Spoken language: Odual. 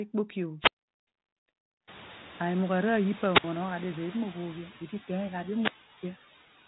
ariikpoki obho ari emugh arooy ipa onogho gha zeedin ino bhoghia, eedi iteeny gha dio